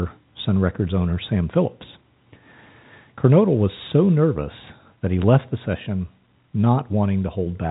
Sun Records owner Sam Phillips. Kernodle was so nervous that he left the session not wanting to hold back